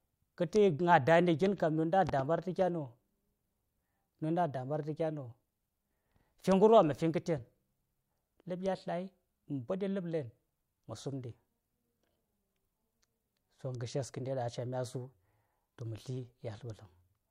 kh tai, nga dani gin nynda daman kyano? Ny’anda alamar the kyano? Fi nghrwa mh tin gin nghtan. Lhb ya lthal mh bodi a lhb la’an mh sum dim, so nghrshash dang acha mya mi lithi yalth